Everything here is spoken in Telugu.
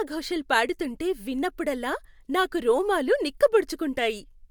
ఘోషల్ పాడుతుంటే విన్నప్పుడల్లా, నాకు రోమాలు నిక్కపొడుచుకుంటాయి.